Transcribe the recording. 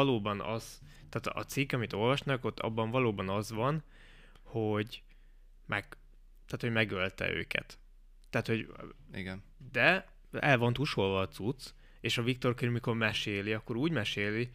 valóban az, tehát a cikk, amit olvasnak, ott abban valóban az van, hogy meg, tehát, hogy megölte őket. Tehát, hogy... Igen. De el van tusolva a cucc, és a Viktor Krim, mikor meséli, akkor úgy meséli,